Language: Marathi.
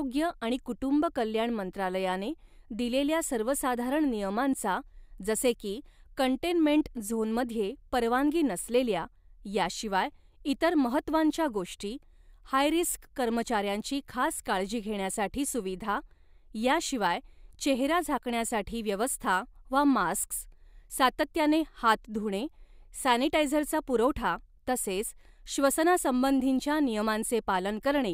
आरोग्य आणि कुटुंब कल्याण मंत्रालयाने दिलेल्या सर्वसाधारण नियमांचा जसे की कंटेनमेंट झोनमध्ये परवानगी नसलेल्या, याशिवाय इतर महत्त्वांच्या गोष्टी, हायरिस्क कर्मचाऱ्यांची खास काळजी घेण्यासाठी सुविधा याशिवाय चेहरा झाकण्यासाठी व्यवस्था वा मास्क्स, सातत्याने हात धुणे, सॅनिटायझरचा पुरवठा तसेच श्वसनासंबंधींच्या नियमांचे पालन करणे